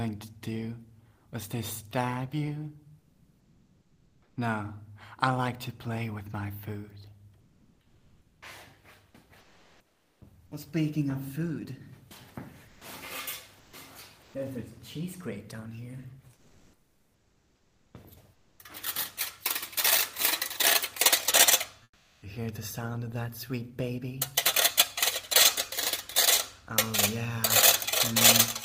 going to do was to stab you? No, I like to play with my food. Well, speaking of food, there's a cheese grate down here. You hear the sound of that sweet baby? Oh, yeah.